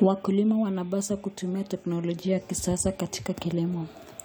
Wakulima wanapaswa kutumia teknolojia ya kisasa katika kilimo.